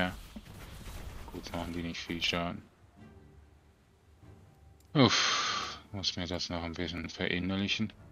Gut, machen die nicht viel Schaden. Uff, muss mir das noch ein bisschen verinnerlichen.